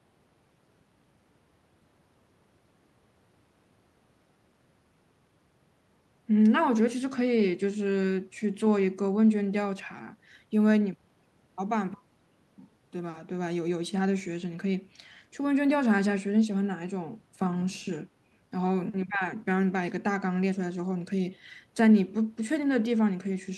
嗯，那我觉得其实可以，就是去做一个问卷调查，因为你老板对吧？对吧？有有其他的学生，你可以去问卷调查一下学生喜欢哪一种方式，然后你把，比方你把一个大纲列出来之后，你可以在你不不确定的地方，你可以去